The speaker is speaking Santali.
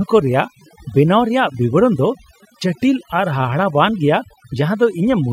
ᱠᱚ ᱨᱮᱭᱟᱜ ᱵᱮᱱᱟᱣ ᱨᱮᱭᱟᱜ ᱵᱤᱵᱚᱨᱚᱱ ᱫᱚ ᱡᱚᱴᱤᱞ ᱟᱨ ᱦᱟᱦᱟᱲᱟᱣᱟᱱ ᱜᱮᱭᱟ, ᱡᱟᱦᱟᱸ ᱫᱚ ᱤᱧᱮ